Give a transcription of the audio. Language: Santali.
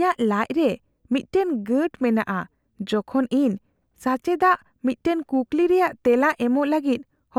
ᱞᱟᱡ ᱨᱮ ᱢᱤᱫᱴᱟᱝ ᱜᱟᱺᱴ ᱢᱮᱱᱟᱜᱼᱟ ᱡᱚᱠᱷᱚᱡ ᱤᱧ ᱥᱟᱪᱮᱫᱟᱜ ᱢᱤᱫᱴᱟᱝ ᱠᱩᱠᱞᱤ ᱨᱮᱭᱟᱜ ᱛᱮᱞᱟ ᱮᱢᱚᱜ ᱞᱟᱹᱜᱤᱫ